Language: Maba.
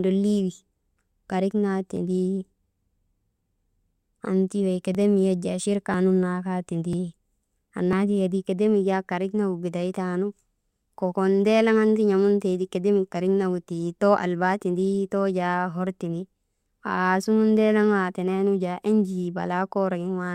lolii wi, karik naa tindii, annti wey yak jaa chirkaa nun naa kaa tindii, annaa tika kedemik yak karik nagu giday taanu, kokon ndeeleŋan ti n̰amun tee ti kedemik karik nagu, tii too albaa tindii, too jaa hor tindi, aasuŋun ndeeleŋaa tenen jaa enjii balaa korogin